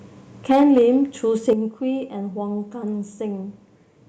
Ken Lim Choo Seng Quee and Wong Kan Seng